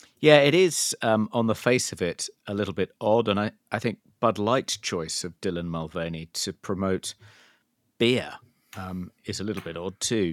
Yeah, it is um, on the face of it a little bit odd. And I, I think Bud Light's choice of Dylan Mulvaney to promote beer um, is a little bit odd too.